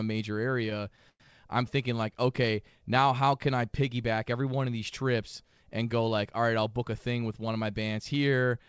a major area. I'm thinking like, okay, now how can I piggyback every one of these trips and go like, all right, I'll book a thing with one of my bands here.